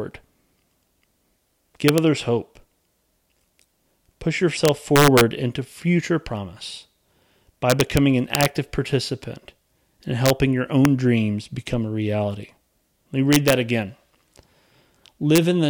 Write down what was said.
Give others hope. Push yourself forward into future promise by becoming an active participant and helping your own dreams become a reality. Let me read that again. Live in the